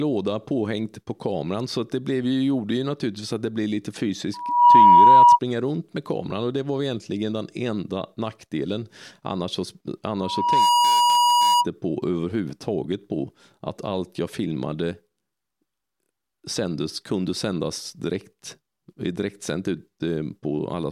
låda påhängt på kameran så att det blev ju, gjorde ju naturligtvis att det blev lite fysiskt tyngre att springa runt med kameran och det var egentligen den enda nackdelen. Annars så, annars så tänkte jag faktiskt inte på överhuvudtaget på att allt jag filmade sändes, kunde sändas direkt direkt sänt ut eh, på alla